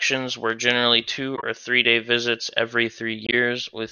were generally two- or three-day visits every three years, with